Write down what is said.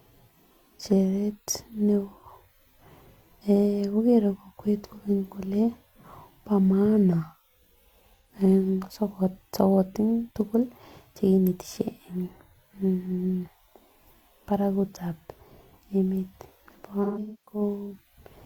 cheret neo. Kogere kokwet kole bo maana sokat tugul che inetisie eng paragutab emet. Nebo aeng ko